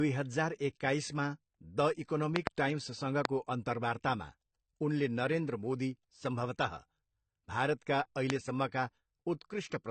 दुई हजार एक्काइसमा द इकोनोमिक टाइम्ससँगको अन्तर्वार्तामा उनले नरेन्द्र मोदी सम्भवतः भारतका अहिलेसम्मका उत्कृष्ट